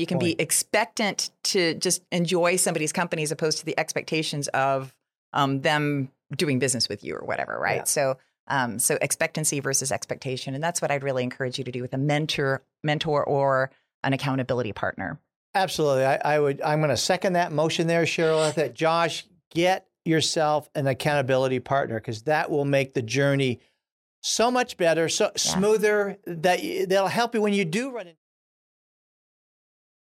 you can point. be expectant to just enjoy somebody's company as opposed to the expectations of um, them doing business with you or whatever. Right. Yeah. So um, so expectancy versus expectation. And that's what I'd really encourage you to do with a mentor, mentor or an accountability partner. Absolutely. I, I would I'm gonna second that motion there, Sheryl, that Josh, get yourself an accountability partner because that will make the journey so much better, so yeah. smoother that they that'll help you when you do run into those stumbling blocks. Yeah. That you've got someone